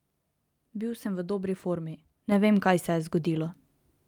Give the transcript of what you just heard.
Bil sem v dobri formi, ne vem, kaj se je zgodilo.